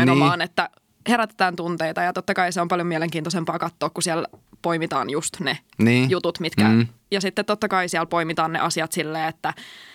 nimenomaan, niin. että herätetään tunteita ja totta kai se on paljon mielenkiintoisempaa katsoa, kun siellä poimitaan just ne niin. jutut, mitkä... Mm. Ja sitten totta kai siellä poimitaan ne asiat silleen, että